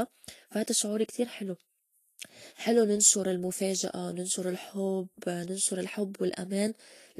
فا هيدا شعور كتير حلو، حلو ننشُر المُفاجأة، ننشُر الحُب، ننشُر الحب والأمان